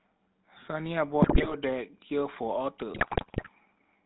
Saniya bought Deodeok Gui for Author